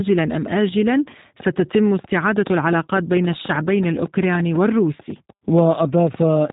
عاجلا ام اجلا ستتم استعاده العلاقات بين الشعبين الاوكراني والروسي واضاف انه